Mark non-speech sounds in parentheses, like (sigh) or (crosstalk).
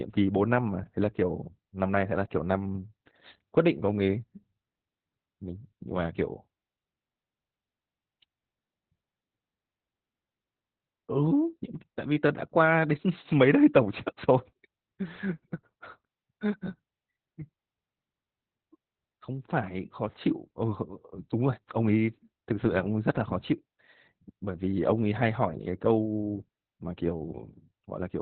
nhiệm kỳ 4 năm mà thế là kiểu năm nay sẽ là kiểu năm quyết định của ông ấy mình nhưng mà kiểu ừ nhiệm- tại vì tớ đã qua đến (laughs) mấy đời tổng trước rồi không phải khó chịu ừ, ừ, ừ, đúng rồi ông ấy thực sự là ông ấy rất là khó chịu bởi vì ông ấy hay hỏi những cái câu mà kiểu gọi là kiểu